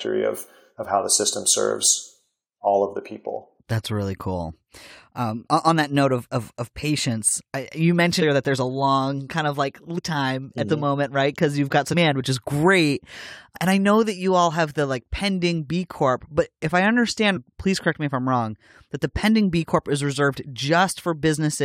of of how the system serves all of the people. That's really cool. Um, on that note of of, of patience, I, you mentioned earlier that there's a long kind of like lead time at mm-hmm. the moment, right? Because you've got such demand, which is great. and I know that you all have the like pending B Corp, but if I understand please correct me if I'm wrong, that the pending B Corp is reserved just for businesses